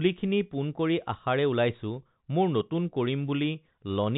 খিনি পোন কৰি আশাৰে ওলাইছো মোৰ নতুন কৰিম বুলি লনি